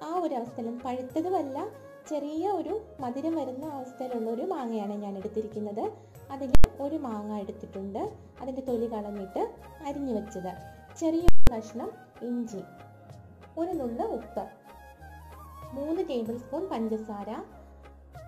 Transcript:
ആ ഒരു അവസ്ഥയിൽ പഴുത്തതുമല്ല ചെറിയ ഒരു മധുരം വരുന്ന അവസ്ഥയിലുള്ള ഒരു മാങ്ങയാണ് ഞാൻ എടുത്തിരിക്കുന്നത് അതിൽ ഒരു മാങ്ങ എടുത്തിട്ടുണ്ട് അതിൻ്റെ തൊലി കളഞ്ഞിട്ട് അരിഞ്ഞു വെച്ചത് ചെറിയ കഷ്ണം ഇഞ്ചി ഒരു നുള്ള് ഉപ്പ് മൂന്ന് ടേബിൾ സ്പൂൺ പഞ്ചസാര